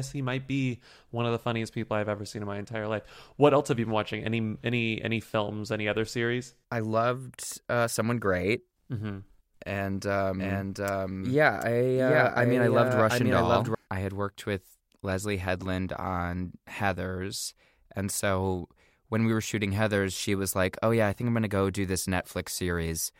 he might be one of the funniest people I've ever seen in my entire life. What else have you been watching? Any any any films? Any other series? I loved uh, Someone Great, mm-hmm. and um, yeah, I uh, I mean I loved Russian Doll. I had worked with Leslie Headland on Heathers, and so when we were shooting Heathers, she was like, "Oh yeah, I think I'm gonna go do this Netflix series